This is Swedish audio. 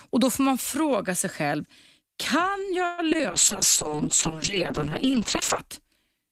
Och Då får man fråga sig själv, kan jag lösa sånt som redan har inträffat?